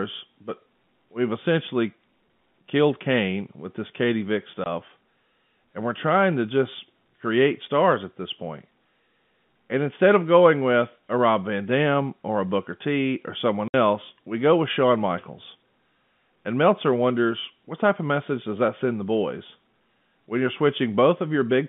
but we've essentially killed Kane with this Katie Vick stuff, and we're trying to just create stars at this point. And instead of going with a Rob Van Dam or a Booker T or someone else, we go with Shawn Michaels. And Meltzer wonders what type of message does that send the boys? When you're switching both of your big